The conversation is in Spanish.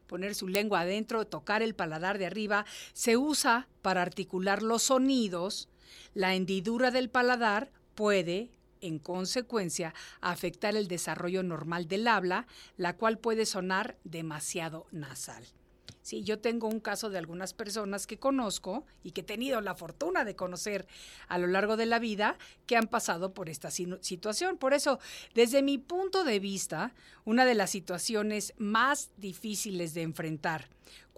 poner su lengua adentro, tocar el paladar de arriba, se usa para articular los sonidos, la hendidura del paladar puede en consecuencia, afectar el desarrollo normal del habla, la cual puede sonar demasiado nasal. Sí, yo tengo un caso de algunas personas que conozco y que he tenido la fortuna de conocer a lo largo de la vida que han pasado por esta situación. Por eso, desde mi punto de vista, una de las situaciones más difíciles de enfrentar